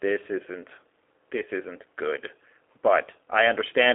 this isn't, this isn't good. But I understand